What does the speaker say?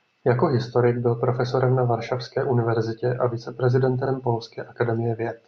Jako historik byl profesorem na Varšavské univerzitě a viceprezidentem polské akademie věd.